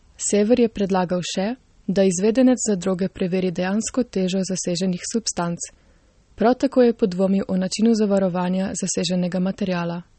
Sever je predlagal še, da izvedenec za droge preveri dejansko težo zaseženih substanc, prav tako je podvomil o načinu zavarovanja zaseženega materiala.